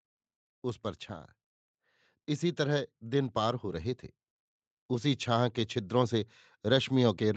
उस पर छा इसी तरह दिन पार हो रहे थे उसी छा के छिद्रों से रश्मियों के रंग